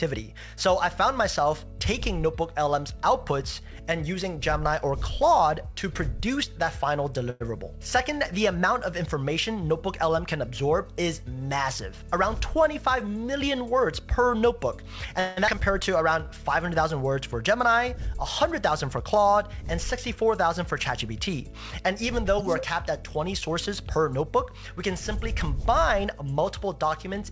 creativity. So I found myself taking Notebook LM's outputs and using Gemini or Claude to produce that final deliverable. Second, the amount of information Notebook LM can absorb is massive, around 25 million words per notebook. And compared to around 500,000 words for Gemini, 100,000 for Claude, and 64,000 for ChatGPT. And even though we're capped at 20 sources per notebook, we can simply combine combine multiple documents